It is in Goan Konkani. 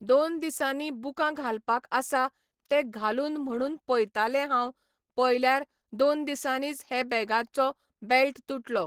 दोन दिसांनी बुकां घालपाक आसा ते घालून म्हणून पयतालें हांव पयल्यार दोन दिसांनीच हे बॅगाचो बॅल्ट तुटलो.